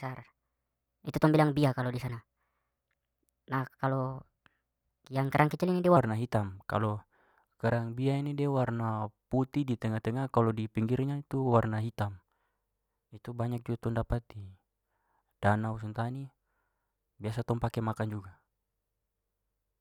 besar. Itu tong bilang bia kalau di sana. Nah, kalau yang kerang kecil ini dia warna hitam. Kalau kerang bia ini dia warna putih di tengah-tengah, kalau di pinggirnya tu warna hitam. Itu banyak juga tong dapat di danau sentani. Biasa tong pake makan juga.